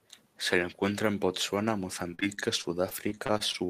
Se lo encuentra en Botsuana, Mozambique, Sudáfrica,